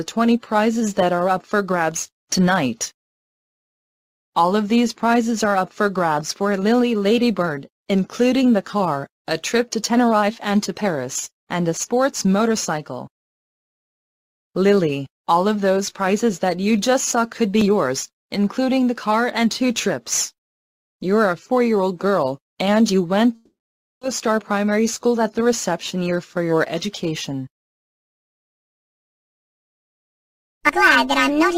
20 prizes that are up for grabs tonight. All of these prizes are up for grabs for Lily Ladybird, including the car, a trip to Tenerife and to Paris, and a sports motorcycle. Lily, all of those prizes that you just saw could be yours, including the car and two trips. You're a four-year-old girl, and you went Star Primary School at the reception year for your education. I'm glad that I'm not